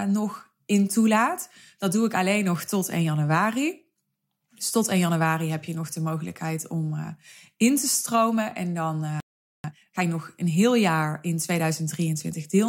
nog in toelaat. Dat doe ik alleen nog tot 1 januari. Dus tot 1 januari heb je nog de mogelijkheid om eh, in te stromen. En dan eh, ga je nog een heel jaar in 2023